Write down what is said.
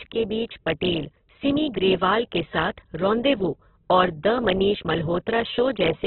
के बीच पटेल सिमी ग्रेवाल के साथ रेंन्डेवू और द मनीष मल्होत्रा शो जैसे